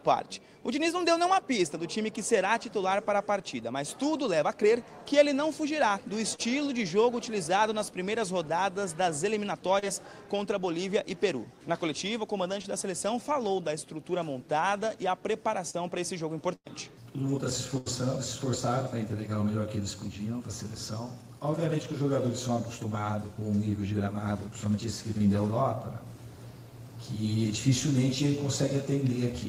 parte. O Diniz não deu nenhuma pista do time que será titular para a partida, mas tudo leva a crer que ele não fugirá do estilo de jogo jogo utilizado nas primeiras rodadas das eliminatórias contra Bolívia e Peru. Na coletiva, o comandante da seleção falou da estrutura montada e a preparação para esse jogo importante. Todo mundo está se esforçando, se esforçaram para entregar é o melhor que eles podiam para a seleção. Obviamente que os jogadores são acostumados com o nível de gramado, principalmente esses que vêm da Europa, que dificilmente ele consegue atender aqui.